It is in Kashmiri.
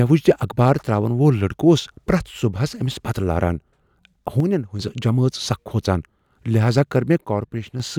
وُچھ ز آخبار ترٛاون وول لڑکہٕ اوس پرٛیتھ صبحس أمس پتہٕ لاران ہونٮ۪ن ہٕنٛزٕ جمٲژ سکھ کھوژان۔ لہاذا کٔر مےٚ کارپوریشنس